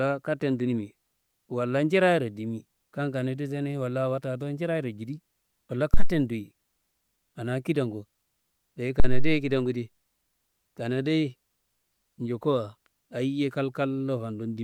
katten dunimi, walla njirayiro dimi, kan kanadi tenu walla awa do njirayiro jidi, walla katten duyi, anaa kidangu. Dayi kaneduye kidangu di, kaneduyi njuko, ayiye kalkallo fandum